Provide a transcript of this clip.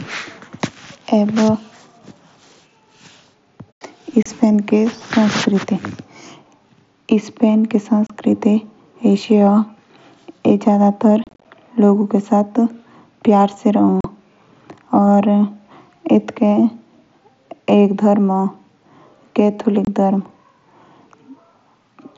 जो स्पेन की संस्कृति है। से बहुत दर्द है। से लोगु के साथ पेर से रहो। से बहुत अच्छे इंसान हैं। स्पेन के लोग